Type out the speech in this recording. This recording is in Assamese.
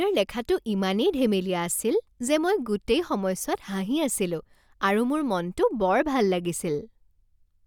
লেখাটো ইমানেই ধেমেলীয়া আছিল যে মই গোটেই সময়ছোৱাত হাঁহি আছিলোঁ আৰু মোৰ মনটো বৰ ভাল লাগিছিল